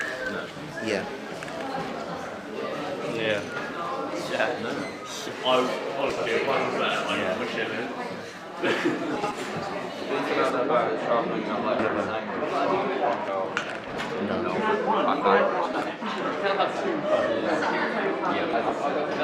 Yeah. Yeah. No. I honestly, if I was there, I yeah. would push him in.